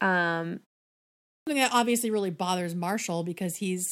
Um, something that obviously really bothers Marshall because he's,